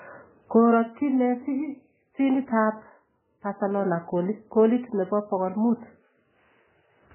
Koratyi Messi timit ab Barcelona kolit nebo pokol muut